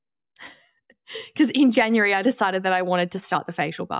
Because in January, I decided that I wanted to start the facial bar.